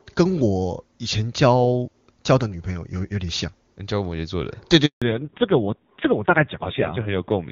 跟我以前交交的女朋友有有点像，交摩羯座的。对对对，这个我这个我大概讲一下啊，就很有共鸣